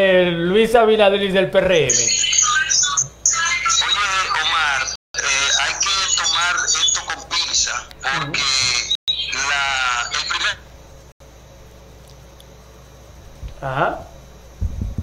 Luis Abinader y del eh, PRM. Ajá.